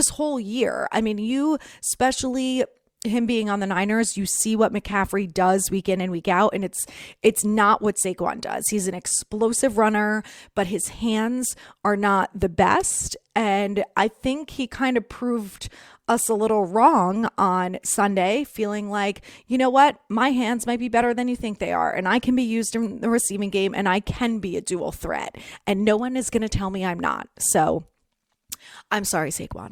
whole year. I mean, you, especially him being on the Niners, you see what McCaffrey does week in and week out, and it's it's not what Saquon does. He's an explosive runner, but his hands are not the best. And I think he kind of proved us a little wrong on Sunday, feeling like, you know what, my hands might be better than you think they are, and I can be used in the receiving game, and I can be a dual threat, and no one is going to tell me I'm not. So I'm sorry, Saquon.